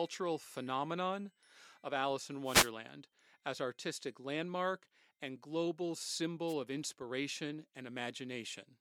cultural phenomenon of Alice in Wonderland as artistic landmark and global symbol of inspiration and imagination.